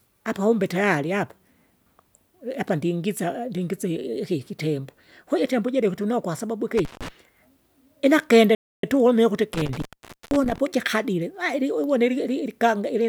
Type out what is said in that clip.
apa umbe tayari apa. Apa ndingisa ndingise iki- ikitembo, kwahiyo itembo jira ikutunokwa sababu ikigi, inakende tu lomile ukuti unapuja kadile uvone ili- ili- ilikanga ilinani